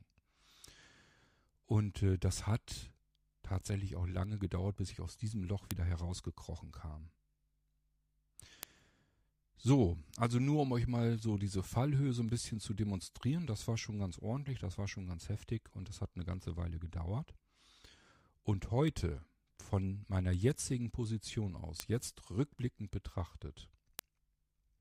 Und äh, das hat tatsächlich auch lange gedauert, bis ich aus diesem Loch wieder herausgekrochen kam. So, also nur um euch mal so diese Fallhöhe so ein bisschen zu demonstrieren, das war schon ganz ordentlich, das war schon ganz heftig und das hat eine ganze Weile gedauert. Und heute, von meiner jetzigen Position aus, jetzt rückblickend betrachtet,